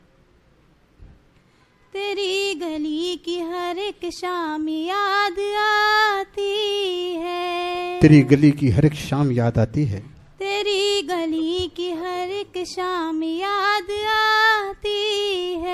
तेरी गली की हर एक शाम याद आती तेरी गली की हर एक शाम याद आती है तेरी गली की हर एक शाम याद आती